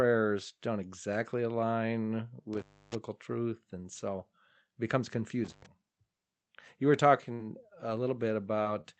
prayers don't exactly align with biblical truth. And so it becomes confusing. You were talking a little bit about